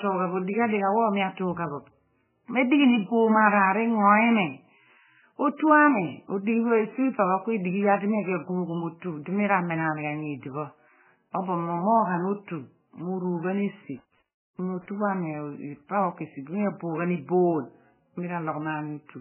atugha odighi adighaagh mi etugha pho mi dighi ni iboom araar ingo imi otue mi odighi pho esi phi pa pho ku idighi yaar di mi aghi aguphoghom otu di mi ra mina ni ghan nyidi pho obo mi re mina ni ghan nyidi pho obo mi umoghan otu mi urughan ku mo otupho ami ipe pho ku esi di mi abol ghan ibol mi ra loghomani otu